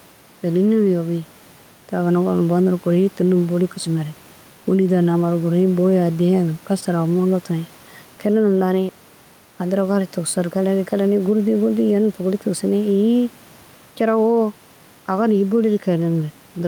gîleni na yobiĩ ta ginna gonum bo nirig guri tûlum bôli kisimare wîni daha namare guriĩ buu addi ye kasara mundu toyiĩ kelenim laniĩ addira gala tigisoo keleni keleni gûrdiĩ gûrdiĩ yenim tûkuli tigisinni îyiĩ cirawoo aga ru îyiĩ bôli ru kelenimare